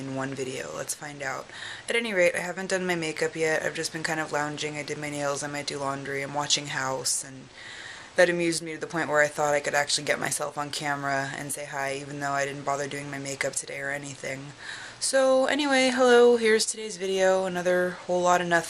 in one video? Let's find out. At any rate, I haven't done my makeup yet. I've just been kind of lounging. I did my nails, I might do laundry. I'm watching House and that amused me to the point where I thought I could actually get myself on camera and say hi even though I didn't bother doing my makeup today or anything. So anyway, hello, here's today's video, another whole lot of